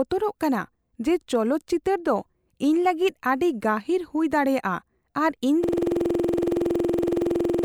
ᱵᱚᱛᱚᱨᱚᱜ ᱠᱟᱱᱟ ᱡᱮ ᱪᱚᱞᱚᱛ ᱪᱤᱛᱟᱹᱨ ᱫᱚ ᱤᱧ ᱞᱟᱹᱜᱤᱫ ᱟᱹᱰᱤ ᱜᱟᱹᱦᱤᱨ ᱦᱩᱭ ᱫᱟᱲᱮᱭᱟᱜᱼᱟ ᱟᱨ ᱤᱧ